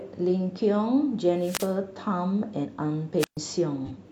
Ling Kiong Jennifer Tham and Ang Peng Siong